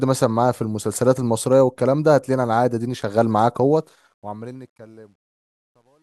مثلا معايا في المسلسلات المصرية والكلام ده هتلاقينا انا قاعد اديني شغال معاك اهوت وعمالين نتكلم طب اقول